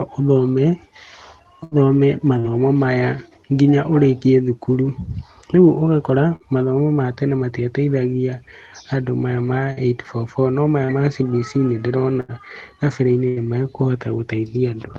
ũthome, ũthome mathomo maya nginya ũrĩkie thukuru. Rĩu ũgakora mathomo maya tene matiateithagia andũ maya ma eight four four, no maya ma CBC nĩ ndĩrona gabere-inĩ nĩ mekũhota gũteithia andũ.